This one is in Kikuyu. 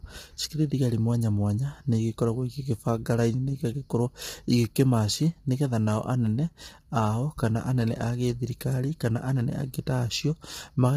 cikĩrĩ thigari mwanya mwanya, na igĩkoragwo igĩgĩbanga raini igagĩkorwo igĩkĩmaci nĩ getha nao anene ao kana anene a gĩthirikari kana anene angĩ ta acio.